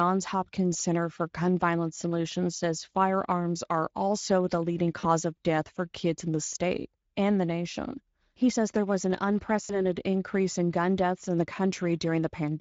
Johns Hopkins Center for Gun Violence Solutions says firearms are also the leading cause of death for kids in the state and the nation. He says there was an unprecedented increase in gun deaths in the country during the